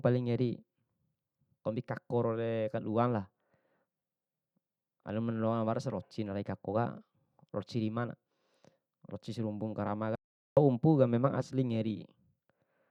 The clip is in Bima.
ma pali ngeri kombi kako raure kaduanlah. alum loan wara serocina rai kako ka, roci imana roci sarumbu karamaka, umpu memang aslin ngeri.